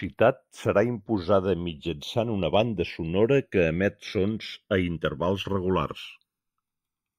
velocitat serà imposada mitjançant una banda sonora que emet sons a intervals regulars.